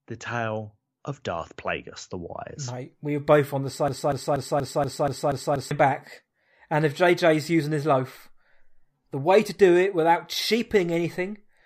the tale of Darth Plagueis the Wise. Mate, we are both on the same back, and if JJ is using his loaf, the way to do it without cheaping anything,